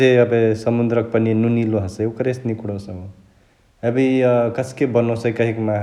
एबे समुन्द्र पनिया नुनिलो हसई ओकरहिसे निकडोसउ । एबे इअ कस्के बनोसै कहैक